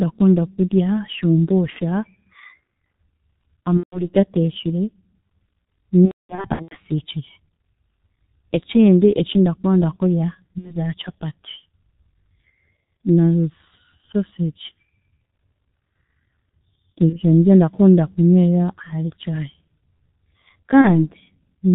ndakunda kurya shumbuusha, gateekire ninga agasiikire. Ekindi ekindakunda kurya niza charpat na sausage, ebyo nibyo ndakunda kunywera ahari chai, kandi